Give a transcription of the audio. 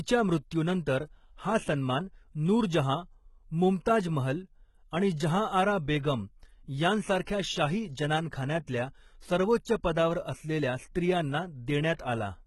तिच्या मृत्यूनंतर, हा सन्मान नूरजहाँ, मुमताज महल आणि जहांआरा बेगम यांसारख्या शाही जनानखानातल्या सर्वोच्च पदावर असलेल्या स्त्रियांना देण्यात आला.